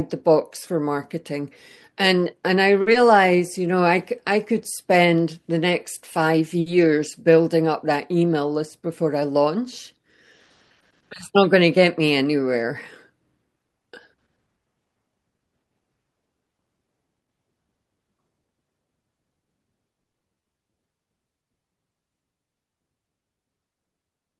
the box for marketing. And and I realize, you know, I, c- I could spend the next five years building up that email list before I launch. It's not going to get me anywhere.